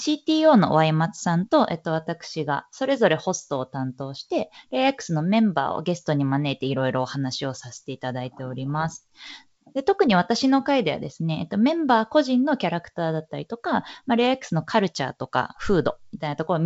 CTO の Y 松さんと、えっと、私がそれぞれホストを担当して、レイヤー X のメンバーをゲストに招いていろいろお話をさせていただいております。で特に私の回ではですね、えっと、メンバー個人のキャラクターだったりとか、まあ、レア X のカルチャーとか、フードみたいなところを